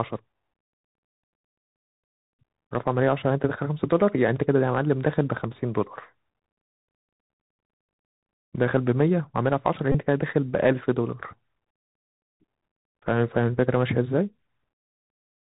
10 رفع عمليه 10 انت داخل 5 دولار يعني انت كده يا معلم داخل ب 50 دولار داخل بمية وعاملها في عشرة انت كده داخل بألف دولار فاهم فاهم الفكرة ماشية ازاي؟